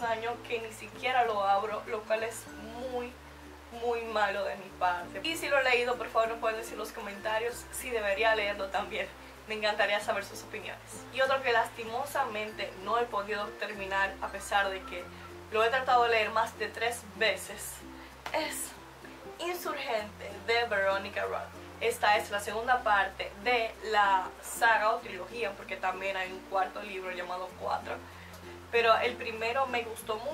año que ni siquiera lo abro, lo cual es muy, muy malo de mi parte. Y si lo he leído, por favor, nos pueden decir en los comentarios si debería leerlo también. Me encantaría saber sus opiniones. Y otro que lastimosamente no he podido terminar a pesar de que lo he tratado de leer más de tres veces es Insurgente de Veronica Roth. Esta es la segunda parte de la saga o trilogía porque también hay un cuarto libro llamado Cuatro pero el primero me gustó